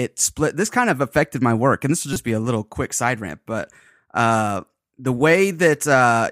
it split. This kind of affected my work, and this will just be a little quick side rant, but uh, the way that uh,